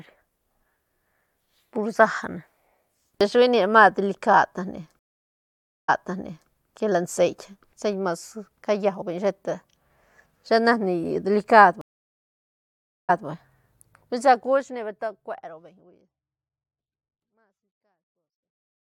pur sä ne mas delicad nac nic que lo ceit- ceit mas cayua beñ ne sheta shet nac ni delicad va sä cuch rni beñ to cue ro beñ hui mas delicad cosga